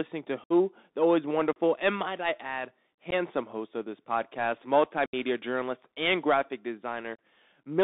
listening to who? The always wonderful, and might I add, handsome host of this podcast, multimedia journalist and graphic designer, Miller